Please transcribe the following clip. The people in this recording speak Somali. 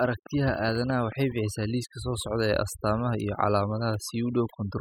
Aragtiyaha Aadanaha waxay bixisaa liiska soo socda ee astamaha iyo calaamadaha Pseudoachondroplasiga.